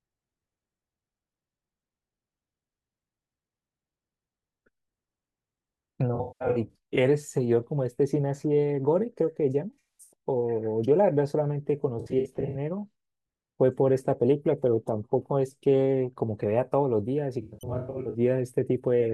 No, claro, ¿y eres seguidor como este cine así de gore, creo que llama? O yo la verdad solamente conocí este género, fue por esta película, pero tampoco es que como que vea todos los días y consuma todos los días este tipo de